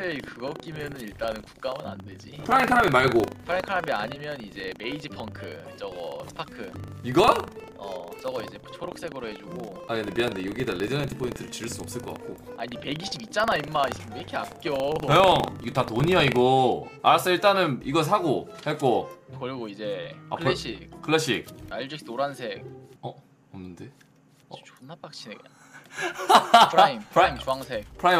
그거 끼면은 일단은 국감은 안 되지 프라이 카라비 말고 프라이 카라비 아니면 이제 메이지 펑크 저거 스파크 이거? 어 저거 이제 초록색으로 해주고 아니 근데 미안한데 여기다 레드나이트 포인트를 지를 수 없을 것 같고 아니 120 있잖아 임마 왜 이렇게 아껴 형 이거 다 돈이야 이거 알았어 일단은 이거 사고 했고 그리고 이제 클래식 아, 벌... 클래식 알 g x 노란색 어? 없는데? 존나 빡치네 프라임 프라임 주황색 프라임